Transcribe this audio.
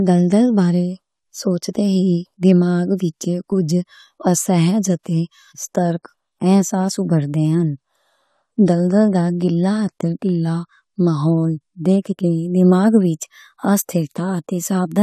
اے تھ ایل موری سو تھا تے، تھےمگ بجی کوا اوس اہز، تھیسٹوکسول سو، پیربینل لگ جی لائج، تھے تھیل لوٹے ککلی لی لاب وکاز، تھا توٹھس اوبتا